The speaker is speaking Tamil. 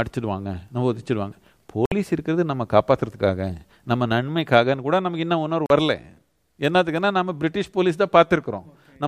அடிச்சிடுவாங்க நம்ம ஒதிச்சிடுவாங்க போலீஸ் இருக்கிறது நம்ம காப்பாற்றுறதுக்காக நம்ம நன்மைக்காகன்னு கூட நமக்கு இன்னும் உணர்வு வரல என்னத்துக்குன்னா நம்ம பிரிட்டிஷ் போலீஸ் தான் பார்த்துருக்குறோம்